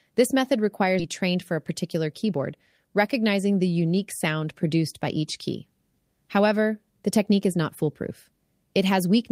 This method requires be trained for a particular keyboard, recognizing the unique sound produced by each key. However, the technique is not foolproof. It has